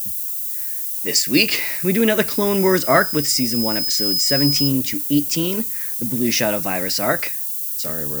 This week, we do another Clone Wars arc with Season 1, Episodes 17 to 18, the Blue Shadow Virus arc. Sorry we're